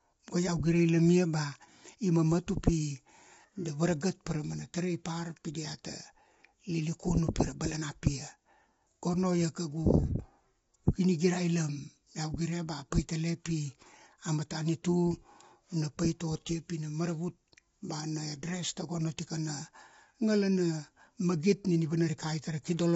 Go iau gireilam ia ba i mamat upi, da varagat pa ra mana tarai par, pi diata, lilikun upi ra balana pia. Gono ia kaugu, ginigirailam. Iau gire ba paitele pi, a matanitu na pait ot ia pina maravut, ba na address tagono tikana ngalana, magit nina i vanarikai tara kidoloina